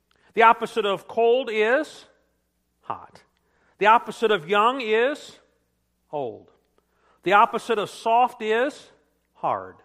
The opposite of cold is hot. The opposite of young is old. The opposite of soft is hard.